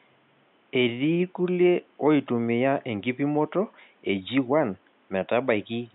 Etii kulie oitumiya enkipimoto e G1 metabaiki